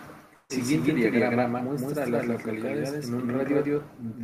siguiente diagrama muestra a las localidades en un radio de